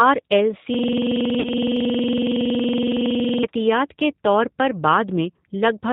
are L सी एहतियात के तौर पर बाद में लगभग